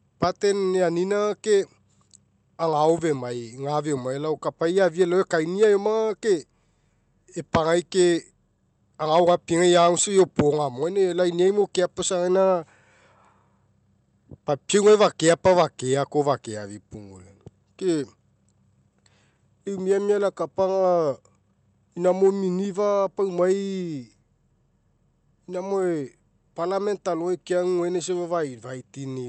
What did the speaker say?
button eanina aga ke agao femai alao kapai eafia elao ekania eoma aga ke epagai ke agaogae epiegai eagu isa iopogam. Gaina lainia mo keapa isa gaina paumai hamo parliament alogai keagu safa fe'inuite'ini'i